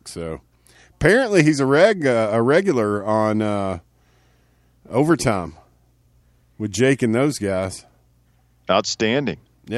so apparently he's a reg uh, a regular on uh, overtime with Jake and those guys. Outstanding.